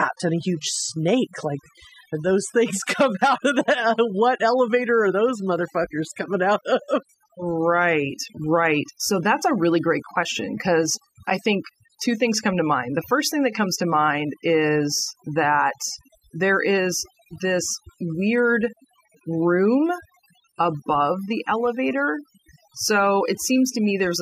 bat and a huge snake. Like those things come out of the what elevator are those motherfuckers coming out of? Right, right. So that's a really great question because I think two things come to mind. The first thing that comes to mind is that there is this weird room above the elevator. So it seems to me there's